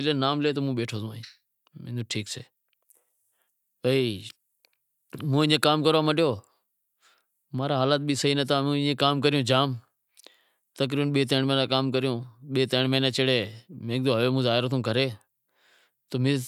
لے کو نام لے تو ہوں بیٹھو ساں، تو موں کام کریو، ماں را حالات بھی صحیح نتھا، موں ایئں کام کریو جام تقریبن بئے ترن مہینڑا کام کریو، بئے ترن مہینا چھیڑے میں کہیو ہے ہوں زائے رہیو تو گھرے تو